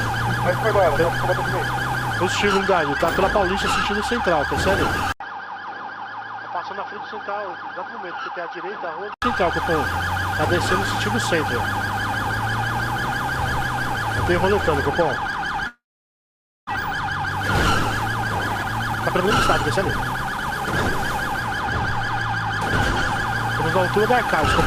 Mas foi agora, tem... Né? tá Positivo no galho, tá pela Paulista sentindo central, tá sério? Tá passando na frente do central, dá pro momento, porque tem a direita, a rua do central, Copom. Tá descendo sentindo centro. Tem roletando, Copom. Tá pela Avenida do estado, percebe? Tá Estamos na altura da Arcade,